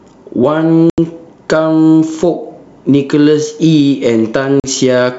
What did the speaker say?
Wan Kam Fook Nicholas Ee and Tan Siah